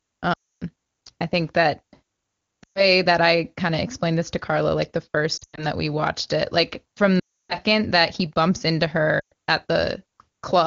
um i think that way that i kind of explained this to carla like the first time that we watched it like from second that he bumps into her at the club